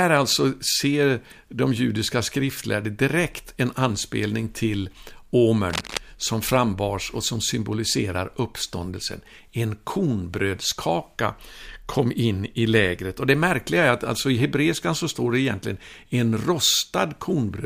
alltså ser de judiska skriftlärde direkt en anspelning till Omern, som frambars och som symboliserar uppståndelsen. En kornbrödskaka kom in i lägret. Och det märkliga är att alltså i hebreiskan så står det egentligen en rostad